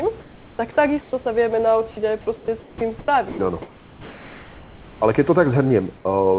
tak takisto sa vieme naučiť aj proste s tým stráviť. No, no. Ale keď to tak zhrniem, eh,